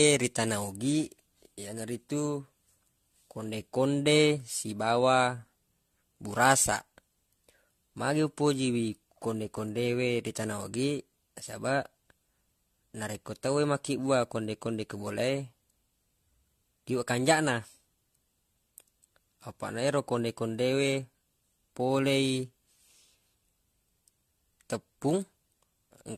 ri tana ogi yanaritu konde-konde sibawa burasaq magi upoji wi konde-konde we ki tana ogi nasabaq narekko toe makkibbuaq konde-konde ki bola e liweq kanjaq na apaq na ero konde-konde we polei teppung engka